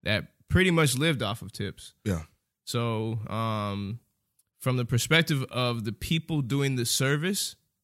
that pretty much lived off of tips. Yeah. So um, from the perspective of the people doing the service,